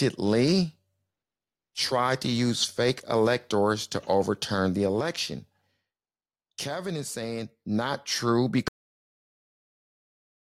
allegedly tried to use fake electors to overturn the election. Kevin is saying not true because